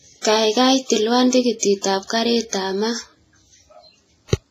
Kaigaigai tilwon tikitit ap karit ap maat